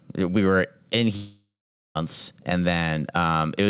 we were in here months, and then um, it